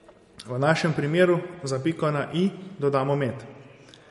V našem primeru za piko na i dodamo med.